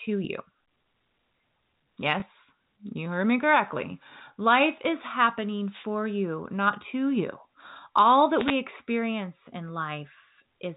to you? Yes, you heard me correctly. Life is happening for you, not to you. All that we experience in life is